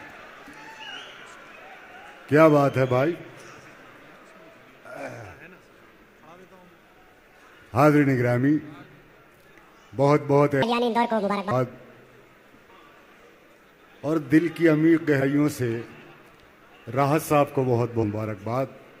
क्या बात है भाई हाजिर निगरानी बहुत बहुत एहलियान इंदौर को मुबारकबाद और दिल की अमीर गहराइयों से राहत साहब को बहुत बहुत मुबारकबाद